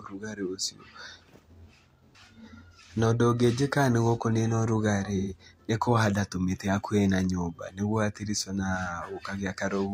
ũrugarĩ ũcio, Na, ũndũ ũngĩ njĩkaga nĩguo kũnina ũrugarĩ nĩ kũhanda tũmĩtĩ hakuhĩ na nyũmba, nĩguo at least ona gũkagĩa karũhuho